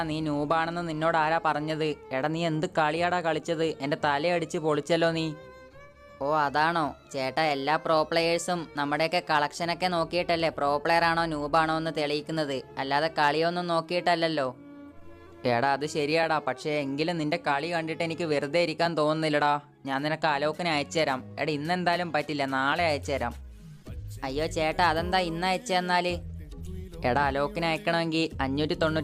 നീ നൂബാണെന്ന് നിന്നോട് ആരാ പറഞ്ഞത് എടാ നീ എന്ത് കളിയാടാ കളിച്ചത് എൻ്റെ തലയടിച്ച് പൊളിച്ചല്ലോ നീ ഓ അതാണോ ചേട്ടാ എല്ലാ പ്രോ പ്ലെയേഴ്സും നമ്മുടെയൊക്കെ കളക്ഷനൊക്കെ നോക്കിയിട്ടല്ലേ പ്രോ പ്ലെയർ ആണോ നൂബാണോ എന്ന് തെളിയിക്കുന്നത് അല്ലാതെ കളിയൊന്നും നോക്കിയിട്ടല്ലല്ലോ എടാ അത് ശരിയാടാ പക്ഷേ എങ്കിലും നിന്റെ കളി കണ്ടിട്ട് എനിക്ക് വെറുതെ ഇരിക്കാൻ തോന്നുന്നില്ലടാ ഞാൻ നിനക്ക് അലോക്കിനെ അയച്ചുതരാം എടാ ഇന്നെന്തായാലും പറ്റില്ല നാളെ അയച്ചുതരാം അയ്യോ ചേട്ടാ അതെന്താ ഇന്ന് അയച്ചെന്നാല് എടാ അലോക്കിന് അയക്കണമെങ്കിൽ അഞ്ഞൂറ്റി